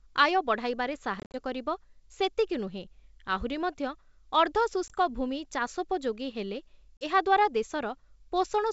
ଆୟ ବଢ଼ାଇବାରେ ସାହାଯ୍ୟ କରିବ ସେତିକି ନୁହେଁ, ଆହୁରି ମଧ୍ୟ, ଅର୍ଦ୍ଧ-ଶୁଷ୍କ ଭୂମି ଚାଷୋପଯୋଗୀ ହେଲେ ଏହାଦ୍ୱାରା ଦେଶର ପୋଷଣ